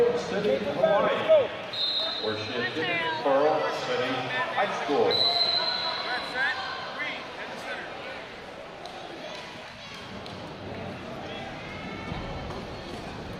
City, Hawaii, where she attended Pearl City High School.